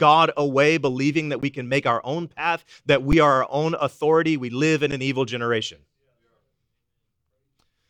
God away, believing that we can make our own path, that we are our own authority. We live in an evil generation.